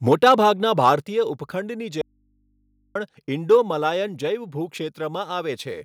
મોટાભાગના ભારતીય ઉપખંડની પણ ઇંડો મલાયન જૈવભૂક્ષેત્રમાં આવે છે.